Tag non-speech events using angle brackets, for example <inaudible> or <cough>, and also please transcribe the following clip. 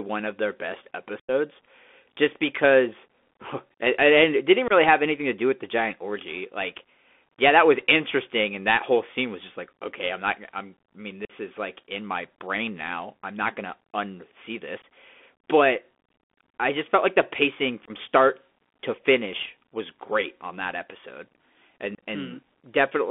one of their best episodes, just because, <laughs> and, and it didn't really have anything to do with the giant orgy. Like yeah, that was interesting. And that whole scene was just like, okay, I'm not, I'm, I mean, this is like in my brain now. I'm not going to unsee this. But I just felt like the pacing from start to finish was great on that episode. And, and, mm. Definitely